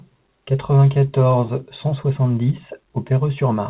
quatre-vingt-quatorze, cent soixante-dix au Perreux-sur-Marne